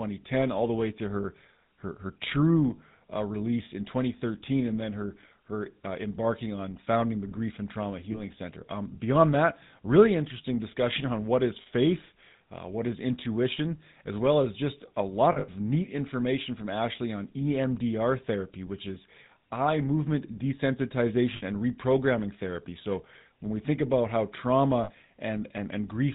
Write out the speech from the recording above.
2010 all the way to her, her, her true uh, release in 2013 and then her, her uh, embarking on founding the Grief and Trauma Healing Center. Um, beyond that, really interesting discussion on what is faith uh, what is intuition, as well as just a lot of neat information from Ashley on EMDR therapy, which is eye movement desensitization and reprogramming therapy. So when we think about how trauma and, and, and grief